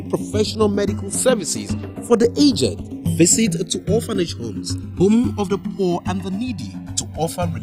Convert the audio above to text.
professional medical services for the aged, visit to orphanage homes, home of the poor and the needy to offer